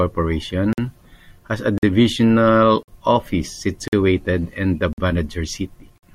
Corporation, has a divisional office situated in Davanagere City.